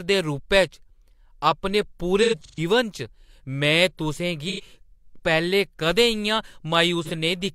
दे रूपै च अपने पूरे जीवन च, में तुसें गी पैह्‌लें कदें इʼयां मायूस नेईं